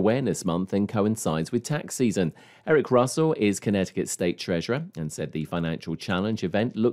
Awareness Month and coincides with tax season. Erick Russell is Connecticut State Treasurer and said the financial challenge event looks